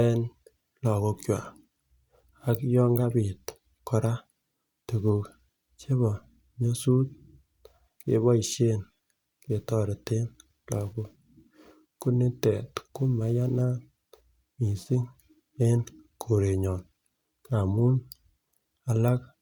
lokok kwak, ak yon kapit koraa tukuk chebo nyosut keboishen ketoretengee ko nitet ko maiyanat missing en korenyon amun alak